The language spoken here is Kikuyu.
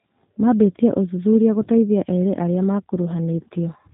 Maambĩtie ũthuthuria gũteithia eerĩ arĩa makuruhanĩtio